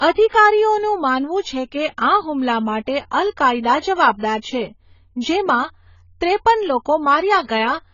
અધિકારીઓનું માનવું છે કે આ હુમલા માટે અલ કાયદા જવાબદાર છે, જેમાં ત્રેપન લોકો માર્યા ગયા